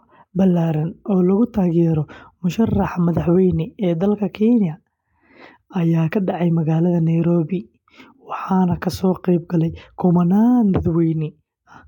ballaaran oo lagu taageerayo musharraxa madaxweyne ee dalka Kenya ayaa ka dhacay magaalada Nairobi, waxaana ka soo qayb galay kumannaan dadweyne ah